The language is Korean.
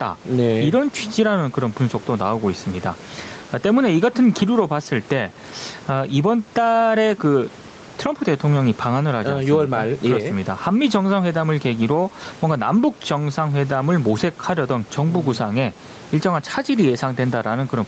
네. 이런 취지라는 그런 분석도 나오고 있습니다. 어, 때문에 이 같은 기류로 봤을 때 어, 이번 달에 그 트럼프 대통령이 방한을 하지 어, 않습니까? 6월 말 예. 그렇습니다. 한미 정상회담을 계기로 뭔가 남북 정상회담을 모색하려던 정부 음. 구상에 일정한 차질이 예상된다라는 그런